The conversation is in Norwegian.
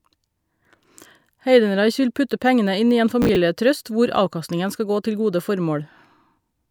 Heidenreich vil putte pengene inn i en familietrust, hvor avkastningen skal gå til gode formål.